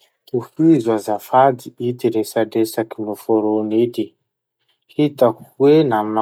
Tohizo azafady ity resadresaky noforony ity: Hitako hoe nanao